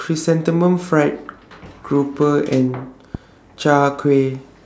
Chrysanthemum Fried Grouper and Chai Kuih